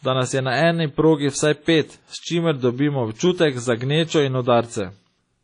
da nas je na eni progi vsaj pet, s čimer dobimo občutek za gnečo in udarce.